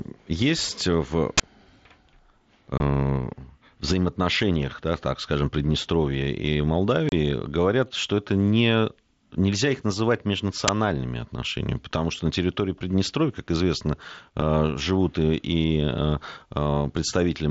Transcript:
есть в Э, взаимоотношениях, да, так скажем, Приднестровья и Молдавии, говорят, что это не нельзя их называть межнациональными отношениями, потому что на территории Приднестровья, как известно, э, живут и э, представители